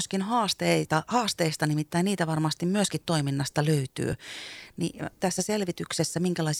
myöskin haasteita, haasteista, nimittäin niitä varmasti myöskin toiminnasta löytyy. Niin tässä selvityksessä minkälaisia